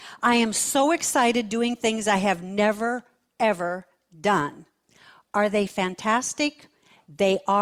I am so excited doing things I have never, ever done. Are they fantastic? They